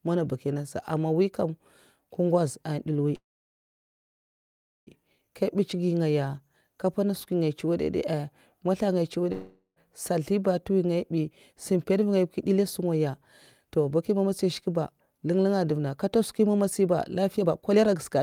mana bakiya nasa; ama mwi kam nka ngwaz an ndel mwi nka mbutch giu ngaya, nka mpana skwi ngaya ntsuwadada'a maslakngaya ntsuwadada'a, sathi ba ntwi ngay bi sam mpan nvu ngaya ba nka ndela sungaya to baki magatsiya; nshk ba ling linga nduvna nka nta skwi mamatsui ba lafiya ba cholara ges'ka